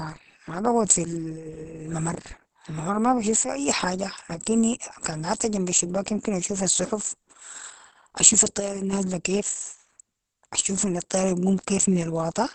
طبعا، ما بقعد في الممر، الممر ما بشوف فيها أي حاجة، لكني كان قعدت جمب الشباك امكن اشوف السحف، اشوف الطائرة نازلة كيف، اشوف انو الطائرة يقوم كيف من الواطة،